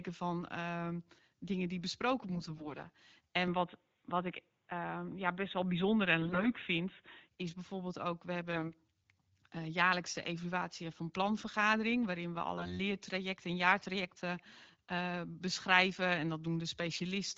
van ehm, dingen die besproken moeten worden. En wat, wat ik Ehm, ja, best wel bijzonder en leuk vind, is bijvoorbeeld ook, we hebben uh, jaarlijks de evaluatie van planvergadering, waarin we alle leertrajecten en jaartrajecten eh, beschrijven. En dat doen de specialisten